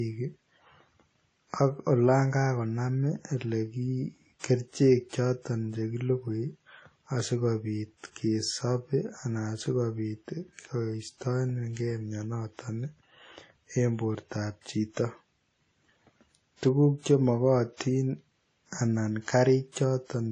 biik ii ak olaan kanam ii kercheek chotoon chekilugui ii asikobiit kesaap ii anan asikobiit koistaningei mianotoon ii en borto ab chitoo tuguk chemagatiin ii anan gariik che